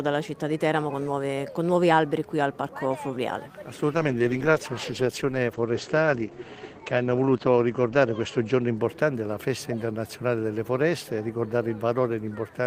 della città di Teramo con, nuove, con nuovi alberi qui al Parco Fluviale. Assolutamente, ringrazio l'associazione forestali che hanno voluto ricordare questo giorno importante, la festa internazionale delle foreste, ricordare il valore e l'importanza